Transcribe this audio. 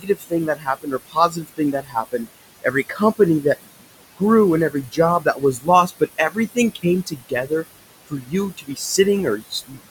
thing that happened or positive thing that happened, every company that grew and every job that was lost, but everything came together for you to be sitting or